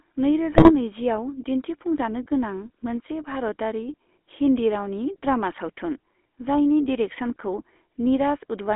नैरोजा नैजिआव दिन्थिफुंजानो गोनां मोनसे भारतारि हिन्दी रावनि ड्रामा सावथुन, जायनि डिरेकसनखौ नीराज